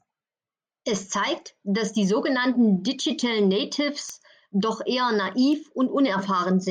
Es zeigt, dass die sogenannten Digital Natives doch eher naiv und unerfahren